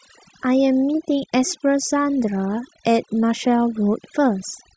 I am meeting at Marshall Road first